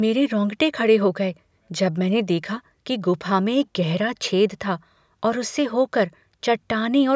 मेरे रोंगटे खड़े हो गए जब मैंने देखा कि गुफा में एक गहरा छेद था और उससे होकर चट्टानें और